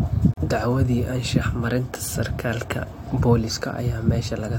Dacwadii anshax marinta sarkaalka booliiska ayaa meesha laga